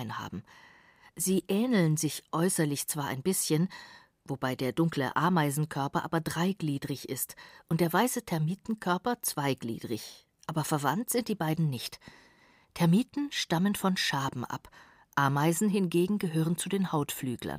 haben. Sie ähneln sich äußerlich zwar ein bisschen, wobei der dunkle Ameisenkörper aber dreigliedrig ist und der weiße Termitenkörper zweigliedrig, aber verwandt sind die beiden nicht. Termiten stammen von Schaben ab, Ameisen hingegen gehören zu den Hautflüglern.